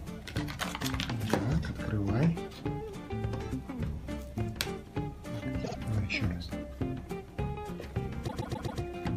Так, открывай. Давай еще раз.